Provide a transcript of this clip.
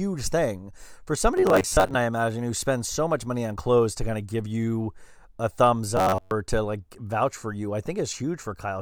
huge thing for somebody like Sutton, I imagine, who spends so much money on clothes to kind of give you a thumbs up or to like vouch for you. I think is huge for Kyle.